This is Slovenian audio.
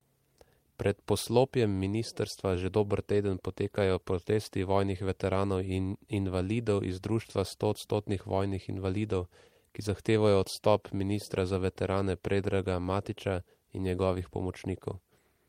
Pred poslopjem ministrstva že dober teden potekajo protesti vojnih veteranov in invalidov iz društva stoodstotnih vojnih invalidov, ki zahtevajo odstop ministra za veterane Predraga Matića in njegovih pomočnikov.